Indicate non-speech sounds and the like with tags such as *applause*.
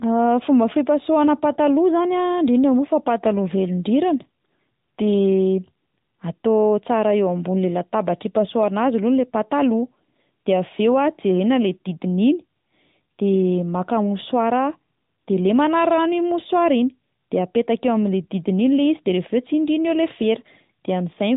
*hesitation* Fomba fipasohana pataloha zany a indrindra moa fa pataloha velondrirana, de atao tsara eo ambonin'le latabatra hipasohana azy alohany le pataloha, de avy eo a jerena le didiny iny, de maka mosoara de lemana rano iny mosoara iny, de apetaka eo amin'le didiny iny le izy de rehefa avy eo tsindriana eo le fera de amin'izay